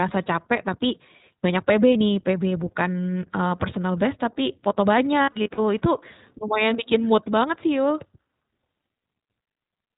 berasa capek tapi banyak PB nih. PB bukan eh, personal best tapi foto banyak gitu. Itu Lumayan bikin mood banget sih, Yul.